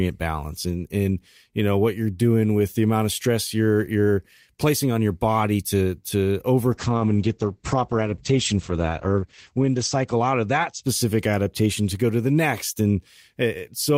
balance and and you know what you're doing with the amount of stress you're you're placing on your body to to overcome and get the proper adaptation for that or when to cycle out of that specific adaptation to go to the next and it, eh, so